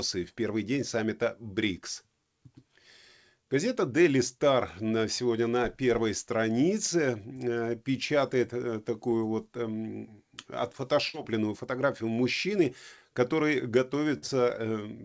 в первый день саммита БРИКС. Газета Daily Star на, сегодня на первой странице э, печатает э, такую вот эм, отфотошопленную фотографию мужчины, который готовится эм,